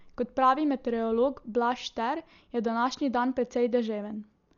Kot pravi meteorolog Blaž Šter, je današnji dan precej deževen.